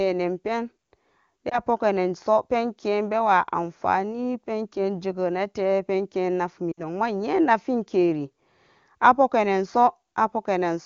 akenen pen a poknenso penke bewa anfani penke jeganade penke nafu mimi nogma nye nafinkeri apoknenso, apoknenso